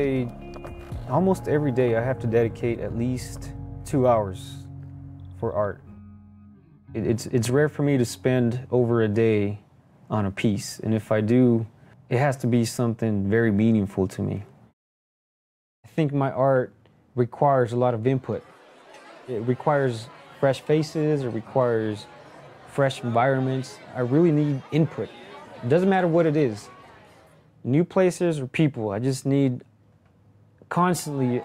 say almost every day I have to dedicate at least two hours for art. It, it's, it's rare for me to spend over a day on a piece, and if I do, it has to be something very meaningful to me. I think my art requires a lot of input. It requires fresh faces, it requires fresh environments. I really need input. It doesn't matter what it is, new places or people. I just need constantly